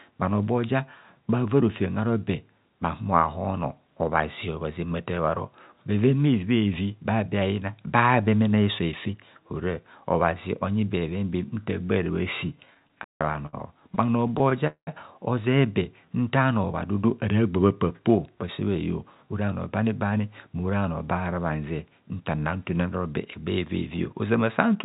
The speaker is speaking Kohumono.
bhanor boja bha varorofem harobe mma bha honour obhazi bhazen bhats bharo bheven bhevi bhevi bador eyina babemene hiso hefe hora obhazi bador eyuna babemene nta gbara bhasi bhanor bhanor boja ozebha zebe nta nor bhadudu ara gbabha papo bhase bha he yo. bhanor bambani ma hara bhaze ntama ntunene arobe egbeh evevi ozoma santunene arobe. bheven bhafi bhasom bharobhafi burinaire bhoven gwani gwani bhohaoda sero